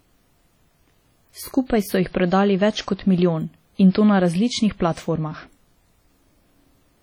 Skupaj so jih prodali več kot milijon, in to na različnih platformah.